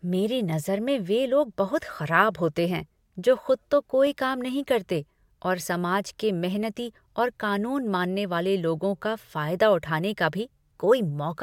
मेरी नज़र में वे लोग बहुत खराब होते हैं जो खुद तो कोई काम नहीं करते और समाज के मेहनती और कानून मानने वाले लोगों का फायदा उठाने का भी कोई मौका